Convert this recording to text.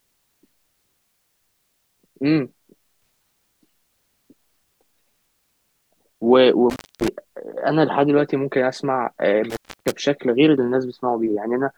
و- وبصي انا لحد دلوقتي ممكن اسمع آه، بشكل غير اللي الناس بيسمعوا بيه يعني انا